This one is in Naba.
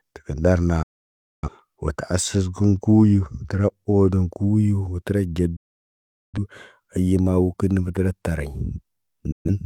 təgə ɗarɲa Wo tə asas gun kuyu, tərab oodo kuyu, tərab ɟadəd Ayi ma woki na fətər tariɲ,